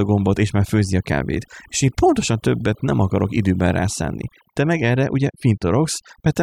a gombot, és már főzi a kávét. És én pontosan többet nem akarok időben rászánni. Te meg erre ugye fintorogsz, mert te